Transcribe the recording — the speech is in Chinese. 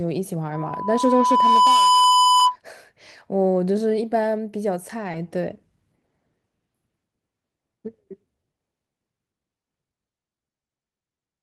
就一起玩一玩，但是都是他们带我，我就是一般比较菜，对。